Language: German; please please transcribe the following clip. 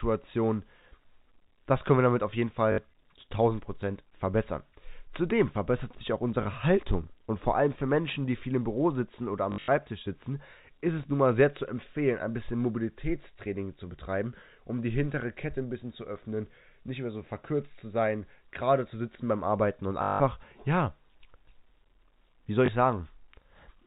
Das können wir damit auf jeden Fall zu 1000% verbessern. Zudem verbessert sich auch unsere Haltung und vor allem für Menschen, die viel im Büro sitzen oder am Schreibtisch sitzen, ist es nun mal sehr zu empfehlen, ein bisschen Mobilitätstraining zu betreiben, um die hintere Kette ein bisschen zu öffnen, nicht mehr so verkürzt zu sein, gerade zu sitzen beim Arbeiten und einfach, ja, wie soll ich sagen,